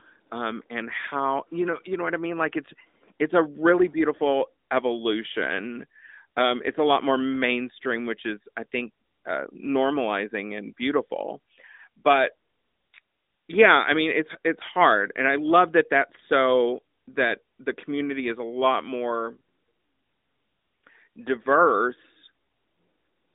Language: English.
um, and how you know you know what i mean like it's it's a really beautiful evolution um, it's a lot more mainstream which is i think uh, normalizing and beautiful but yeah i mean it's it's hard and i love that that's so that the community is a lot more diverse,